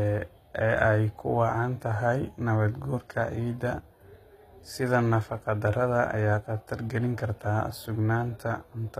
ee ay ugu wacan tahay nabaad-guurka ciidda iyo nafaqo-darrada ayaa khatar gelin karta sugnaanta cuntada.